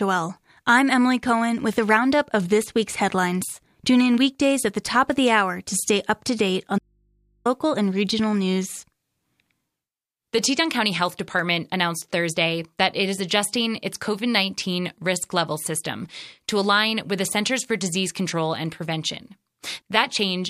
KHOL. I'm Emily Cohen with a roundup of this week's headlines. Tune in weekdays at the top of the hour to stay up to date on local and regional news. The Teton County Health Department announced Thursday that it is adjusting its COVID 19 risk level system to align with the Centers for Disease Control and Prevention. That change